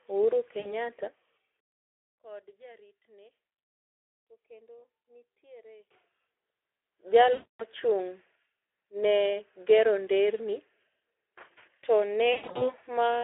Uhuru Kenyata to kod jaritne. To kendo nitiere jalo mochung'ne gero nderni. To nengo ma